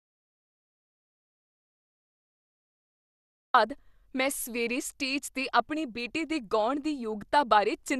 ਬਾਅਦ ਮੈਂ ਸਵੇਰੇ ਸਟੇਜ 'ਤੇ ਆਪਣੇ ਬੇਟੇ ਦੇ ਗਾਉਣ ਦੀ ਯੋਗਤਾ ਬਾਰੇ